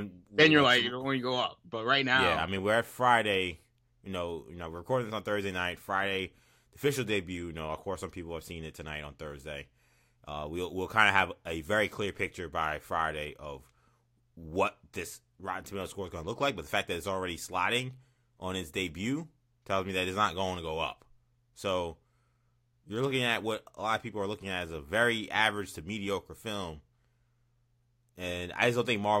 mean, then you're like it'll only go up. But right now, yeah, I mean, we're at Friday. You know, you know, recording this on Thursday night. Friday, official debut. you know. of course, some people have seen it tonight on Thursday. Uh, we'll we'll kind of have a very clear picture by Friday of what this Rotten Tomato score is going to look like. But the fact that it's already sliding on its debut tells me that it's not going to go up. So you're looking at what a lot of people are looking at as a very average to mediocre film. And I just don't think Marvel